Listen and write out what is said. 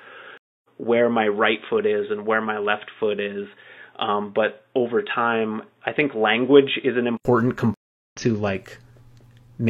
where my right foot is and where my left foot is um, but over time i think language is an important component to like